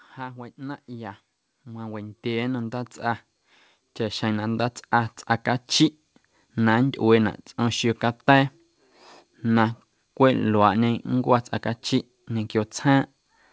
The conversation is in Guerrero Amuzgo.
Ja wiꞌnaⁿꞌya wendyee nnom ndaatsꞌa chaꞌxjeⁿ na ndaatsꞌa tsꞌa cachiꞌ na nntyꞌueenaꞌ tsꞌom xiocata̱a̱ na cweꞌ luaaꞌñe nncwa tsꞌa cachiꞌ quio tsjaaⁿꞌ